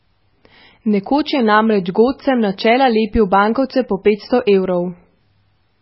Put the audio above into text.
Nekoč je namreč godcem na čela lepil bankovce po petsto evrov.